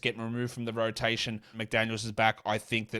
get removed from the rotation McDaniels is back. I think that